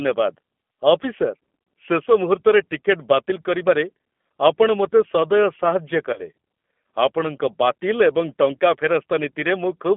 ଧନ୍ୟବାଦ, ଅଫିସର, ଶେଷ ମୁହୂର୍ତ୍ତରେ ଟିକେଟ୍ ବାତିଲ କରିବାରେ ଆପଣ ମୋତେ ସଦୟ ସାହାଯ୍ୟ କଲେ, ଆପଣଙ୍କ ବାତିଲ ଏବଂ ଟଙ୍କା ଫେରସ୍ତ ନୀତିରେ ମୁଁ ଖୁବ୍